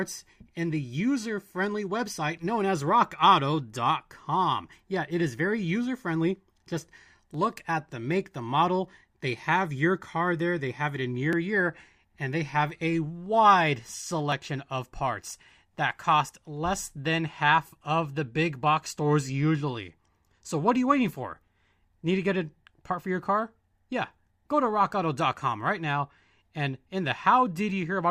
parts in the user friendly website known as rockauto.com. Yeah, it is very user friendly. Just look at the make, the model. They have your car there, they have it in your year, and they have a wide selection of parts that cost less than half of the big box stores usually. So, what are you waiting for? Need to get it part for your car? Yeah, go to rockauto.com right now and in the How Did You Hear About